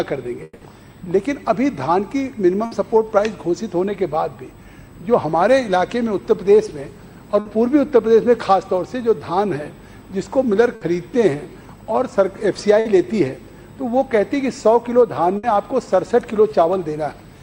कर देंगे लेकिन अभी धान की मिनिमम सपोर्ट प्राइस घोषित होने के बाद भी जो हमारे इलाके में उत्तर प्रदेश में और पूर्वी उत्तर प्रदेश में ख़ास तौर से जो धान है जिसको मिलर खरीदते हैं और सर एफ लेती है तो वो कहती है कि 100 किलो धान में आपको सड़सठ किलो चावल देना है